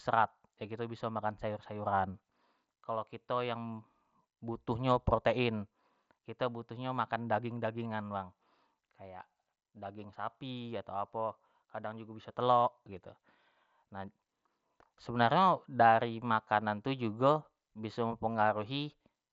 serat, yo kito biso makan sayur-sayuran, kalo kito yang butuh nyo protein, kito butuhnyo makan daging-dagingan bang, kayak daging sapi atau apo, kadang jugo biso telok, sebenarnyo dari makanan tu jugo biso mempengaruhi